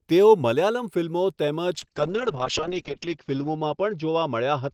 તેઓ મલયાલમ ફિલ્મો તેમજ કન્નડ ભાષાની કેટલીક ફિલ્મોમાં પણ જોવા મળ્યાં